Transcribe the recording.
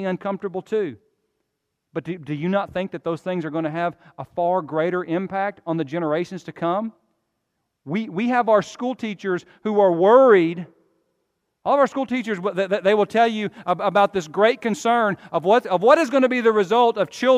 uncomfortable too. But do, do you not think that those things are going to have a far greater impact on the generations to come? We, we have our school teachers who are worried. All of our school teachers, they will tell you about this great concern of what, of what is going to be the result of children